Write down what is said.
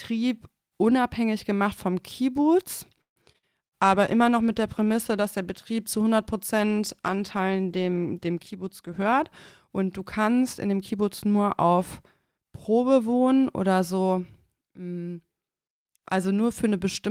Betrieb unabhängig gemacht vom Kibbutz aber immer noch mit der Prämisse, dass der Betrieb zu 100 Anteilen dem, dem Kibbutz gehört und du kannst in dem Kibbutz nur auf Probe wohnen oder so, mm, also nur für eine bestimmte